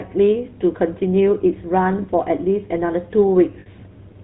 likely to continue its run for at least another two weeks